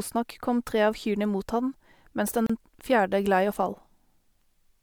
godsnakk kom tre av kyrne mot han, mens den fjerde glei og fall.